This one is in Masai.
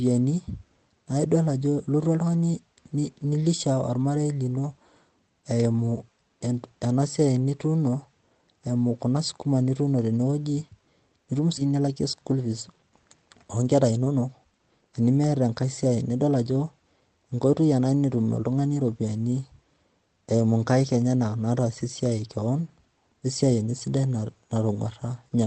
iropiyiani, na idol ajo ilotu oltung'ani ni lisha ormarei lino eimu enasiai nituuno, eimu kuna sukuma nituuno tenewueji, nitum si nilakie school fees onkera inonok, tenimiata enkae siai, nidol ajo, enkoitoi ena netum oltung'ani iropiyiani eimu nkaik enyanak nataasie esiai keon, esiai enye sidai natong'uarra.